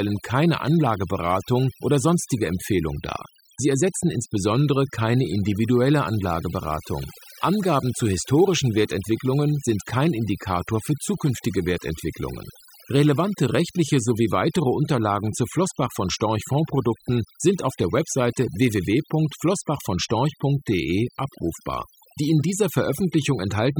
stellen keine Anlageberatung oder sonstige Empfehlung dar. Sie ersetzen insbesondere keine individuelle Anlageberatung. Angaben zu historischen Wertentwicklungen sind kein Indikator für zukünftige Wertentwicklungen. Relevante rechtliche sowie weitere Unterlagen zu Flossbach von Storch Fondsprodukten sind auf der Webseite www.flossbachvonstorch.de abrufbar. Die in dieser Veröffentlichung enthaltenen